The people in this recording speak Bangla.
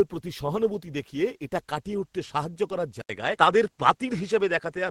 প্রতি সহানুভূতি দেখিয়ে এটা কাটিয়ে উঠতে সাহায্য করার জায়গায় তাদের বাতিল হিসেবে দেখাতে আমি রেগে